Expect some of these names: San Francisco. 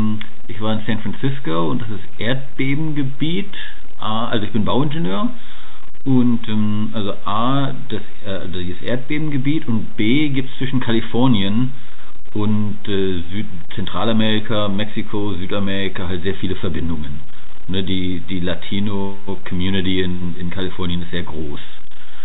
ich war in San Francisco und das ist Erdbebengebiet. Ah, Also ich bin Bauingenieur und ähm, also A, das, äh, also dieses Erdbebengebiet und B gibt es zwischen Kalifornien und äh, Süd Zentralamerika, Mexiko, Südamerika halt sehr viele Verbindungen. Ne, die, die Latino-Community in, in Kalifornien ist sehr groß.